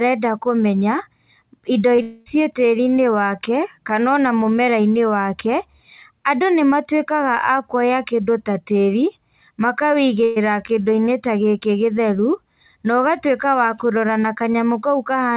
arenda kũmenya indo ciĩ tĩrinĩ wake kana ona mũmera-inĩ wake. Andũ nĩ matuĩkaga a kuoya kĩndũ ta tĩĩri makaũigĩrĩra kĩndũ-inĩ ta gĩkĩ gĩtheru na ũgatuĩka wa kũrora na kanyamũ kau kahiana